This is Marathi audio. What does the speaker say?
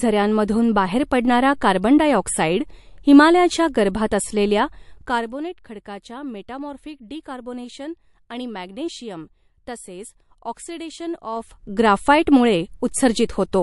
झऱ्यांमधून बाहेर पडणारा कार्बन डायऑक्साईड, हिमालयाच्या गर्भात असलेल्या कार्बोनेट खडकाच्या मेटामॉर्फिक डीकार्बोनेशन आणि मॅग्नेशियम तसेच ऑक्सिडेशन ऑफ ग्राफाएटमुळे उत्सर्जित होतो.